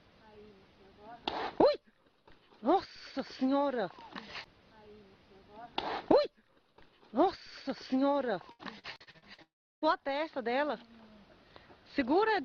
Ui! Nossa senhora! Ui! Nossa senhora! a testa dela. Segura,